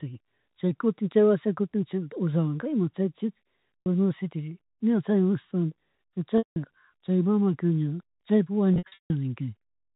y chay kutin chay kutin chay washa kutin chinalatik ollawanka imachay chitik mamapuk chitakjika ña chaywan ashtawan chayka chay mamaka chaypuk wañujashka ninka ña